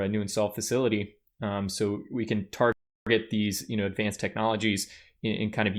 a new install facility. Um, so we can target these you know advanced technologies in, in, kind of